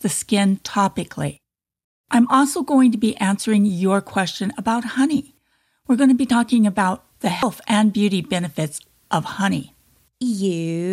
the skin topically. I'm also going to be answering your question about honey. We're going to be talking about the health and beauty benefits of honey. You've